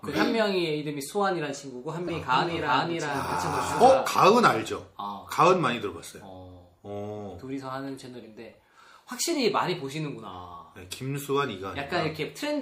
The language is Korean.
그한 네. 명이 이름이 소환이라는 친구고 한 명이 아. 가은이라는 친구 같은 거 슈가. 어, 가은 알죠? 아. 가은 많이 들어봤어요. 어. 어. 둘이서 하는 채널인데 확실히 많이 보시는구나. 네, 김수환 이가 약간 이렇게 트렌드